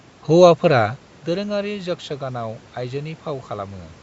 हौवाफोरा दोरोङारि यक्षगानाव आइजोनि फाव खालामो।